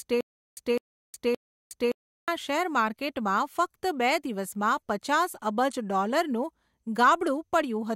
share માર્કેટમાં ફક્ત બે દિવસમાં, પચાસ અબજ ડોલરનું ગાબડુ પડયું